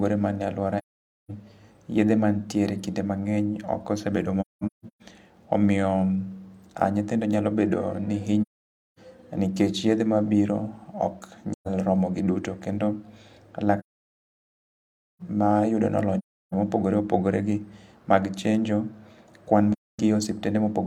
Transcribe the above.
manie alwora yedhe manitiere e kinde mang'eny okosebedo moromo. Omiyo ah nyithindo nyalo bedo ni hinyore nikech yedhe mabiro ok romogi duto. Kendo maiyudo nolony mopogore opogore gi mag chenjo, kwan margi e osiptende mopogore